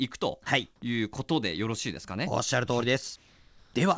いくということでよろしいですかね、はい、おっしゃる通りですでは